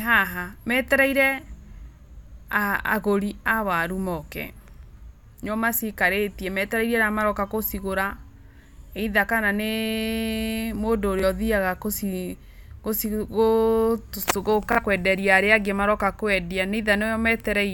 mehaha metereire agũri a waru moke nĩo macikarĩtie metereire arĩa maroka gũcigũra either kana nĩ mũndũ ũrĩa ũthiyaga gũka kwenderia arĩa angĩ maroka kwendia, neither nĩo metereire